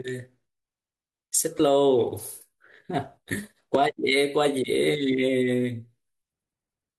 xích lô Ha, quá dễ quá dễ